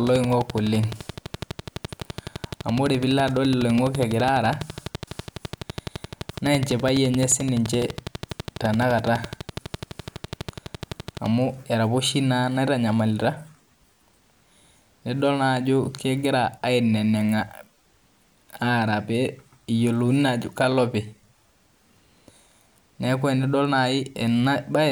kulo oongok oleng amu pilo adol loingok egira aara na enchipae enye tanakata amu eraposhi naitanyamalita nidol naa ajo kegira ainenenga peyiolouni naajo kalo opineaku enidol na enabae